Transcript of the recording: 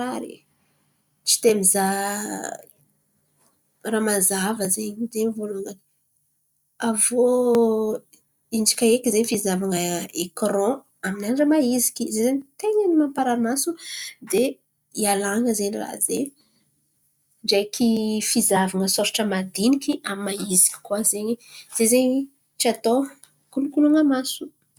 marary, tsy de mizaha raha mazava zen̈y, zen̈y voalohany. Aviô intsaka eky zen̈y fizahavan̈a ekiran amy andra mahiziky ze zen̈y ten̈a ny mamparary maso. De ialan̈a zen̈y raha zen̈y ndreky fizahavan̈a sôratra madiniky amy mahiziky koa zen̈y. Ze zen̈y tsy atao ikolokoloan̈a maso.